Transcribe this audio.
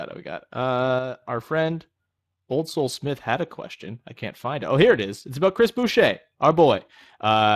Oh, we got uh our friend Old Soul Smith had a question. I can't find it. Oh, here it is. It's about Chris Boucher, our boy. Uh